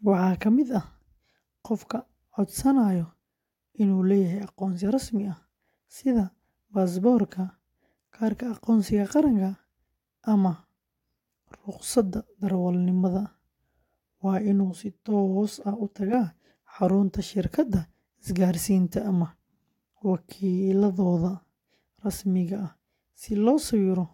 waxaa ka mid ah: qofka codsanaya inuu leeyahay aqoonsi rasmi ah sida baasaboorka, kaarka aqoonsiga qaranka ama ruqsadda darawalnimada; waa inuu si toos ah u tagaa xarunta shirkadda isgaarsiinta ama wakiilladooda rasmiga ah si loo sawiro